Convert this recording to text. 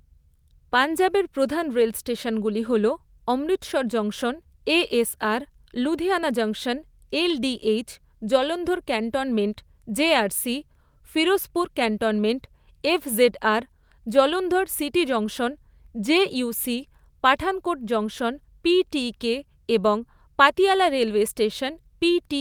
পঞ্জাবের প্রধান রেল স্টেশনগুলি হল অমৃতসর জংশনে SR, Ludhiana junction LDH, Jalandhar cantonment JRC, Firozpur cantonment FZR, Jalandhar city junction JUC, Pathankot junction PTK এবং পাতিয়ালা রেলওয়ে স্টেশন পিটিএ।